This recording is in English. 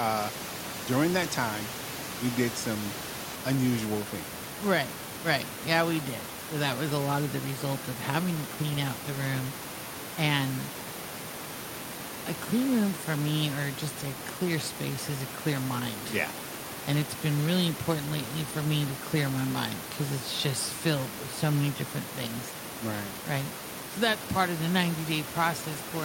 uh, during that time, we did some unusual things. Right, right. Yeah, we did. So that was a lot of the result of having to clean out the room. And a clean room for me, or just a clear space, is a clear mind. Yeah. And it's been really important lately for me to clear my mind because it's just filled with so many different things. Right. Right. So that's part of the 90 day process, Corey.